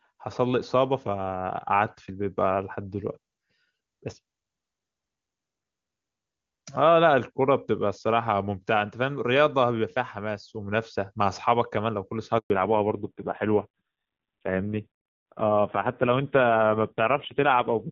حصل لي اصابه فقعدت في البيت بقى لحد دلوقتي بس اه لا الكوره بتبقى الصراحه ممتعه انت فاهم الرياضه بيبقى فيها حماس ومنافسه مع اصحابك كمان لو كل اصحابك بيلعبوها برضو بتبقى حلوه فاهمني اه فحتى لو انت ما بتعرفش تلعب او